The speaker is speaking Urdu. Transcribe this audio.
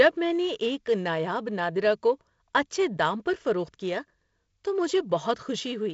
جب میں نے ایک نایاب نادرہ کو اچھے دام پر فروخت کیا تو مجھے بہت خوشی ہوئی۔